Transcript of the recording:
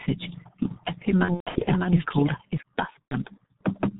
usage, the epimanikia is called "baspan".